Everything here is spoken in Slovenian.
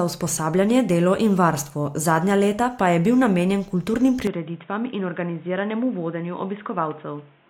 za usposabljanje, delo in varstvo, zadnja leta pa je bil namenjen kulturnim prireditvam in organiziranemu vodenju obiskovalcev.